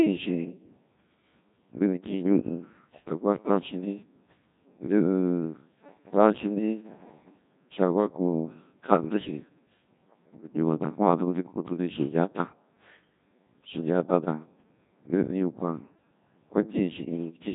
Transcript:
tyii‑chi ndiꞌi tyii ñuꞌun ta kua tachi‑ndi ndɨꞌɨ tachi‑ndi cha kuakuu kaꞌndi‑chi yukuan ta kuaꞌan tuku‑ndi kutu‑ndi chiꞌin yata chiꞌin yata ta ndɨꞌɨ yukuan kuatyiꞌi‑chi iin tyiꞌi‑chi